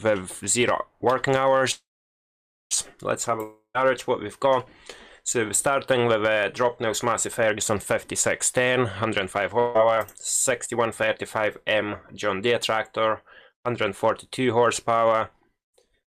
with zero working hours. Let's have a garage, what we've got. So starting with a uh, drop nose Massey Ferguson 5610, 105 horsepower, 6135M John Deere tractor, 142 horsepower.